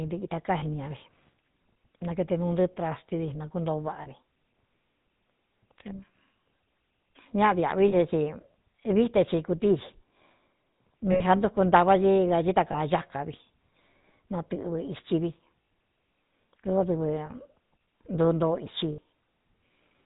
ntɨ ita kái mia vi nakete nuu ntɨɨ trasti vi nakúntoo váꞌa vi ñáꞌa diāꞌvi ce ti vií te chi kūtíixi mi jā ndúku ntavá dí da cɨí ta kaa cáka vi natɨꞌvɨ ithi vi dɨvá dɨvɨ ntu ntoo ichi